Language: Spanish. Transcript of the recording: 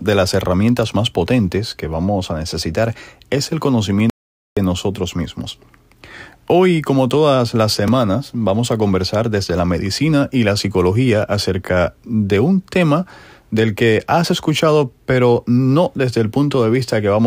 de las herramientas más potentes que vamos a necesitar es el conocimiento nosotros mismos. Hoy, como todas las semanas, vamos a conversar desde la medicina y la psicología acerca de un tema del que has escuchado, pero no desde el punto de vista que vamos